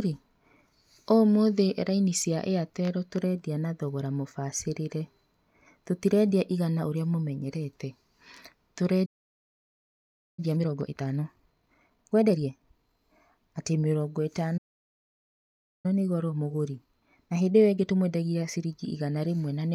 ũmũthĩ raini cĩa Airtel tũrendia na thogora mũbacirĩre, tũtirendia igana ũrĩa mũmenyerete, tũrendia mĩrongo ĩtano, ngwenderie? Atĩ mĩrongo ĩtano nĩ goro mũgũri? Na hĩndĩ ĩyo ĩngĩ tũmwendagĩria ciringi igana rĩmwe na nĩ